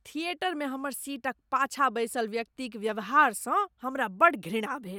थिएटरमे हमर सीटक पाछाँ बैसल व्यक्तिक व्यवहारसँ हमरा बड्ड घृणा भेल।